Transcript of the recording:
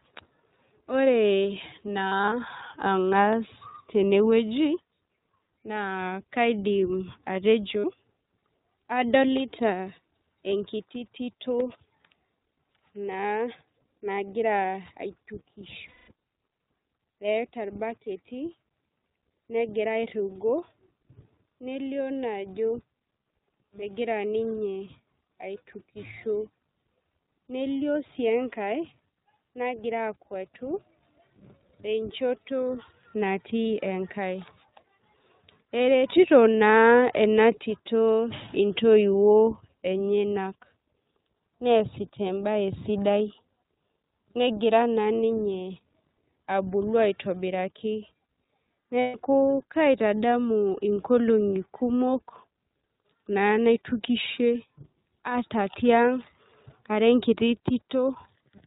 Ore na angas tenewueji na kaidim atejo adolta enkiti tito na nagira aitukisho eeta irbaketi negira airugo nelio ajo egira ninye aitukisho nelio enkae nagira akwatu enchoto natii enkae eretito na enatito ntoiwuo enyenak neasita embae sidai negira abulu aitobiraki neaku kaitodolu nkolongi kumok na naitukishe ara enkiti tito